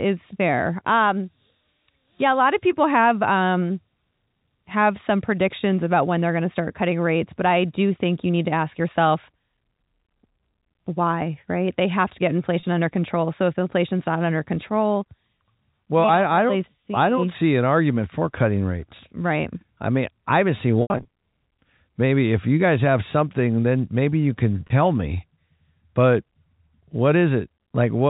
is fair. Um, yeah, a lot of people have um, have some predictions about when they're going to start cutting rates, but I do think you need to ask yourself why, right? They have to get inflation under control. So if inflation's not under control, well, I, I don't, see. I don't see an argument for cutting rates. Right. I mean, I haven't seen one. Maybe if you guys have something, then maybe you can tell me. But what is it like? What